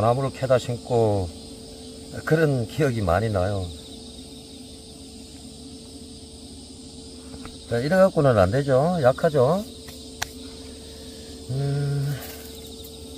소나무를 캐다 심고 그런 기억이 많이 나요. 자, 이래갖고는 안 되죠. 약하죠. 음,